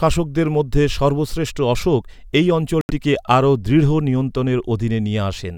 শাসকদের মধ্যে সর্বশ্রেষ্ঠ অশোক এই অঞ্চলটিকে আরও দৃঢ় নিয়ন্ত্রণের অধীনে নিয়ে আসেন।